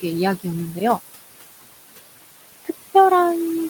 이야기였는데요. 특별한